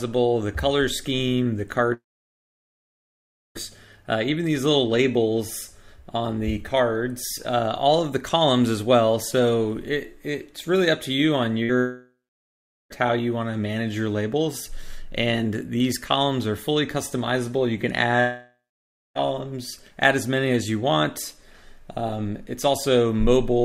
the color scheme the card uh, even these little labels on the cards uh, all of the columns as well so it, it's really up to you on your how you want to manage your labels and these columns are fully customizable you can add columns add as many as you want um, it's also mobile